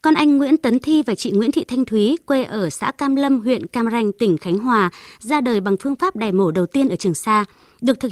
con anh Nguyễn Tấn Thi và chị Nguyễn Thị Thanh Thúy quê ở xã Cam Lâm, huyện Cam Ranh, tỉnh Khánh Hòa, ra đời bằng phương pháp đẻ mổ đầu tiên ở Trường Sa, được thực